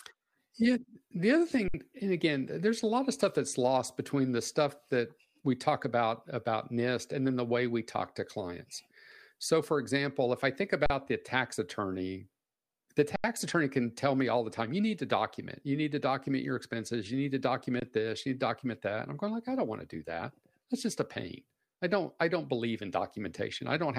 yeah. The other thing, and again, there's a lot of stuff that's lost between the stuff that we talk about about NIST and then the way we talk to clients. So, for example, if I think about the tax attorney, the tax attorney can tell me all the time, you need to document, you need to document your expenses, you need to document this, you need to document that. And I'm going like, I don't want to do that. That's just a pain. I don't I don't believe in documentation. I don't